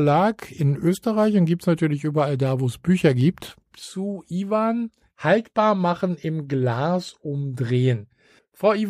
Verlag in Österreich und gibt's natürlich überall da, wo es Bücher gibt. Zu Ivan haltbar machen im Glas umdrehen. Frau